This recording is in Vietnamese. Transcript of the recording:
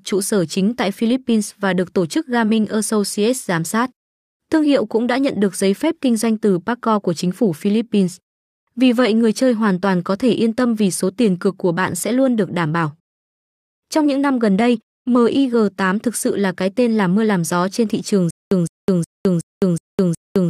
trụ sở chính tại Philippines và được tổ chức Gaming Associates giám sát. Thương hiệu cũng đã nhận được giấy phép kinh doanh từ Paco của chính phủ Philippines. Vì vậy người chơi hoàn toàn có thể yên tâm vì số tiền cược của bạn sẽ luôn được đảm bảo. Trong những năm gần đây, MIG8 thực sự là cái tên làm mưa làm gió trên thị trường